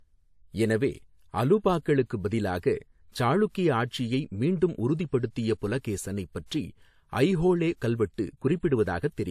எனவே, அலுபாக்களுக்கு பதிலாக சாளுக்கிய ஆட்சியை மீண்டும் உறுதிப்படுத்திய புலகேசனை பற்றி ஐஹோளே கல்வெட்டு குறிப்பிடுவதாகத்